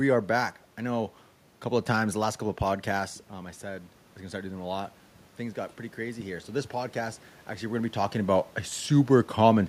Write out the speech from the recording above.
We are back. I know a couple of times, the last couple of podcasts, um, I said I was going to start doing them a lot. Things got pretty crazy here. So, this podcast, actually, we're going to be talking about a super common